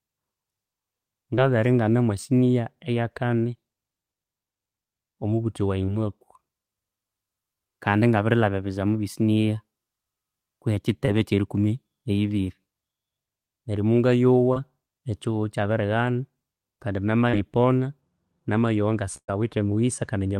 Ngabere ingane omwa siniya eya kani, omubuthi wayi mwakwa kandi ingabiri lhaba ebizamu ebye siniya kwehi ekitebe ekyerikumi neyibiri neryo mungayowa ekihugho ikya birighana kandi na mayipona ngamayowa ngasingawithe omuyisa kandi